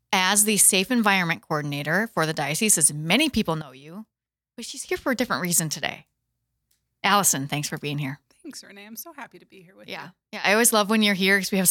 as the Safe Environment Coordinator for the diocese, as many people know you, but she's here for a different reason today. Allison, thanks for being here. Thanks, Renee. I'm so happy to be here with yeah. you. Yeah. Yeah. I always love when you're here because we have